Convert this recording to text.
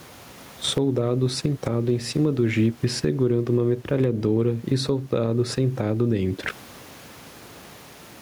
Soldado sentado em cima do jipe segurando uma metralhadora e soldado sentado dentro.